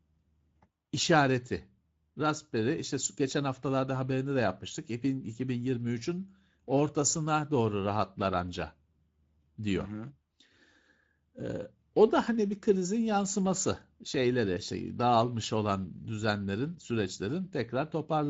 işareti. Raspberry işte geçen haftalarda haberini de yapmıştık. 2023'ün ortasına doğru rahatlar anca diyor. Hı hı. Ee, o da hani bir krizin yansıması şeylere şey dağılmış olan düzenlerin, süreçlerin tekrar